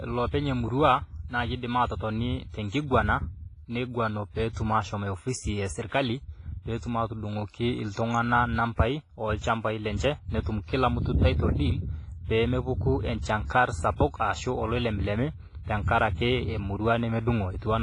ilopeny' emurua, naa kiidim aatotoni tenkiguana, niguana peetum aashom ofisi eh serikali, peetum aatudung'oki iltung'ana nambai oo lchambai lenje netum kila mtu title deed, pee mepuku enchang'ar sapuk aashu oloilepilepi tenkaraki emurua nemedungo etiu